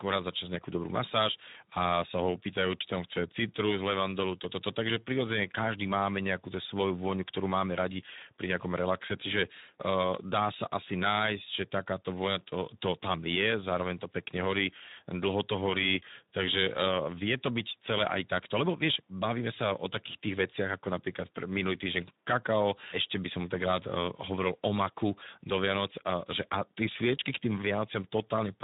raz za čas nejakú dobu dobrú masáž a sa ho pýtajú, či tam chce citrus, levandolu, toto. To, to. Takže prirodzene každý máme nejakú tú svoju vôňu, ktorú máme radi pri nejakom relaxe, čiže uh, dá sa asi nájsť, že takáto vôňa to, to tam je, zároveň to pekne horí, dlho to horí, takže uh, vie to byť celé aj takto. Lebo vieš, bavíme sa o takých tých veciach, ako napríklad minulý týždeň kakao, ešte by som tak rád uh, hovoril o maku do Vianoc a, že, a tie sviečky k tým Vianociam totálne